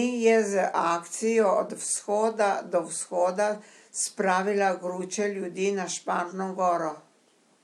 je z akcijo Od vzhoda do vzhoda spravila gruče ljudi na Šmarno goro.